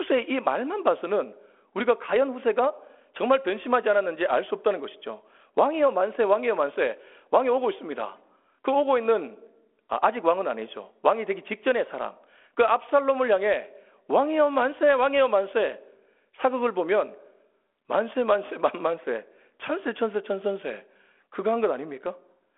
후세의 이 말만 봐서는 우리가 과연 후세가 정말 변심하지 않았는지 알 수 없다는 것이죠. 왕이여 만세, 왕이여 만세. 왕이 오고 있습니다. 그 오고 있는 아, 직 왕은 아니죠. 왕이 되기 직전의 사람. 그 압살롬을 향해 왕이여 만세, 왕이여 만세. 사극을 보면 만세, 만세, 만만세. 천세, 천세, 천선세. 그거 한 것 아닙니까?